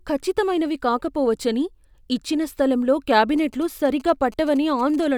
ఖచ్చితమైనవి కాకపోవచ్చని, ఇచ్చిన స్థలంలో క్యాబినెట్లు సరిగ్గా పట్టవని ఆందోళనగా